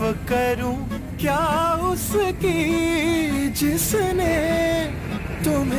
करूं क्या उसकी जिसने तुम्हें